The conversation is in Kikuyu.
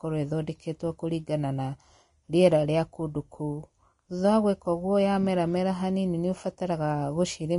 ĩthondeketwo kũringana na rĩera rĩa kũndũ kũu. Thutha wa gwĩka ũguo yamera mera hanini nĩ ũbataraga gũcirĩmĩra,